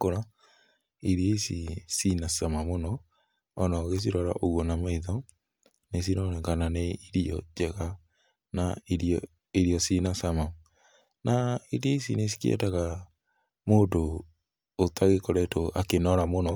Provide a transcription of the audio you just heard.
irio ici ciĩna cama mũno ona ũgĩcirora ũguo na maitho nĩcironekana nĩ irio njega na irio irio ciĩna cama. Na, irio ici nĩcikĩendaga mũndũ ũtagĩkoretwo akĩnora mũno,